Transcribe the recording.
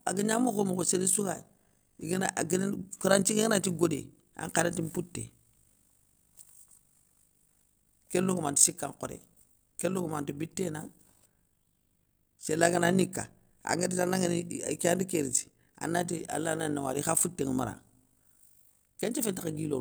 agagna mokho mokho séréssou gayéy igana aguéné franthinké nganagnitini godé, ankhanati mpouté, ké logoma anti sika nkhoré, ké logoma anti biténaŋa, séla ganagni ka agantandaŋani iké yandi ké riti, anati ala na nawari, ikha foutéŋa mara, kén nthiéfé ntakha guilonowo,